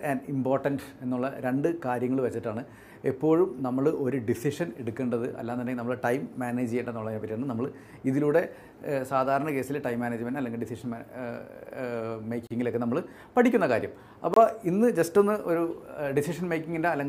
and important എന്നുള്ള രണ്ട് കാര്യങ്ങൾ വെച്ചിട്ടാണ് എപ്പോഴും നമ്മൾ ഒരു ഡിസിഷൻ എടുക്കേണ്ടത് അല്ലാന്നുണ്ടെങ്കിൽ നമ്മൾ ടൈം മാനേജ് ചെയ്യേണ്ടതെന്നുള്ള പറ്റിയാണ് നമ്മൾ ഇതിലൂടെ സാധാരണ കേസിൽ ടൈം മാനേജ്മെൻറ്റ് അല്ലെങ്കിൽ ഡിസിഷൻ മേക്കിങ്ങിലൊക്കെ നമ്മൾ പഠിക്കുന്ന കാര്യം അപ്പോൾ ഇന്ന് ജസ്റ്റ് ഒന്ന് ഒരു ഡിസിഷൻ മേക്കിങ്ങിൻ്റെ അല്ലെങ്കിൽ